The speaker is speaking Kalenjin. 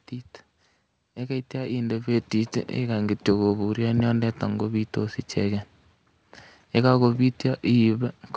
betit yekaitya inde betit akikany korurio en yoton kobitos icheken yekakobituo iib